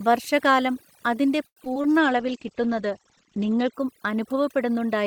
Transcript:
വര്‍ഷകാലം അതിന്‍റെ പൂര്‍ണ്ണ അളവില്‍ കിട്ടുന്നത് നിങ്ങള്‍ക്കും അുനുഭവപ്പെടുന്നുണ്ടായിരിക്കുമല്ലോ.